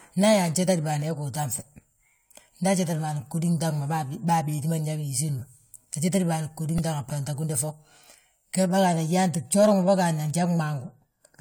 nda yaa anjétedbâan we gú utaanŧe, nda ajétedbâan ghódi gdaŋ, bàa béedi ma nyaa isíin ma. Ajétedbâan ghódi gdaŋ a balantagúnda fo, bâgaana nyaanti gjooraŋ ma bâgaadna njan mmangu,